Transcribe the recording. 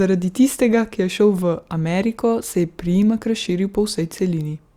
Zaradi tistega, ki je šel v Ameriko, se je priimek razširil po vsej celini.